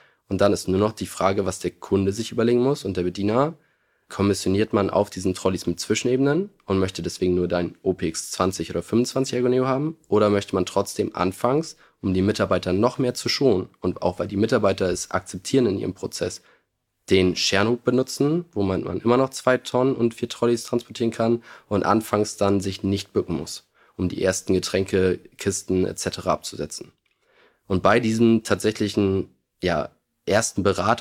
Und dann ist nur noch die Frage, was der Kunde sich überlegen muss und der Bediener. Kommissioniert man auf diesen Trolleys mit Zwischenebenen und möchte deswegen nur dein OPX 20 oder 25 Ergoneo haben? Oder möchte man trotzdem anfangs um die Mitarbeiter noch mehr zu schonen und auch weil die Mitarbeiter es akzeptieren in ihrem Prozess, den Schernhut benutzen, wo man, man immer noch zwei Tonnen und vier Trolleys transportieren kann und anfangs dann sich nicht bücken muss, um die ersten Getränke, Kisten etc. abzusetzen. Und bei diesem tatsächlichen ja, ersten